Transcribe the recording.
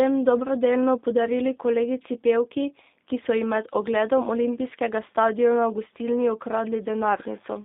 dobrodelno podarili kolegici pevki, ki so ji med ogledom olimpijskega stadiona v gostilni ukradli denarnico.